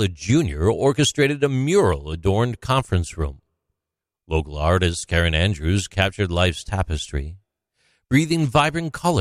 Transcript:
Jr. orchestrated a mural adorned conference room. Local artist Karen Andrews captured life's tapestry, breathing vibrant color